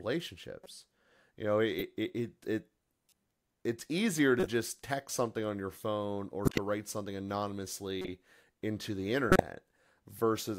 relationships you know, it it it, it it's easier to just text something on your phone or to write something anonymously into the internet versus